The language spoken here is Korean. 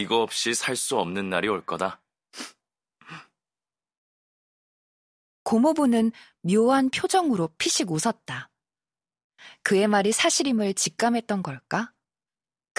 이거 없이 살 수 없는 날이 올 거다. 고모부는 묘한 표정으로 피식 웃었다. 그의 말이 사실임을 직감했던 걸까?